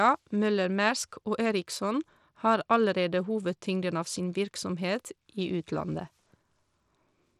Møller-Mærsk og Ericsson har allerede hovedtyngden av sin virksomhet i utlandet.